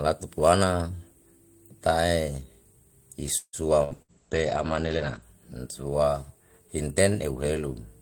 alatu puana tae isuam pe'a mane lena sua inten ehu elu,